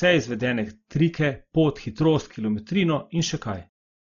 vse izvedene trike, pot, hitrost, kilometrino in še kaj.